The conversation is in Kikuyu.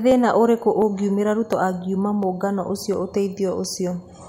thĩna ũrĩkũũngiumĩra Ruto angiuma angiuma mũũngano ũcio ũtheithio ũcio?